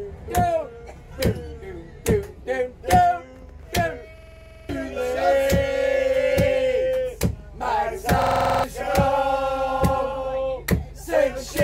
the